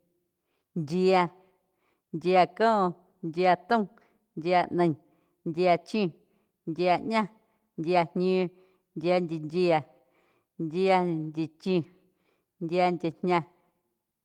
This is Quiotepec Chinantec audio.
yiá, yía có, yiá taum, yiá naíh, yiá chíu, yiá ña, yiá ñiu, yiá yi yiá, yiá yi chíu, yiá yi ñah,